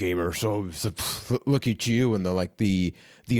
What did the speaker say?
gamer, so, so look at you in the like the the